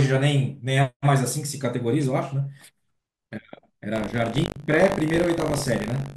já nem, nem é mais assim que se categoriza, eu acho, né? Era jardim, pré, primeira, oitava série, né?